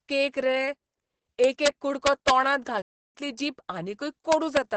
Cake रे? एकेक कुडको तोंडांत घालता तितली जीब आनीकय कोडू जाता.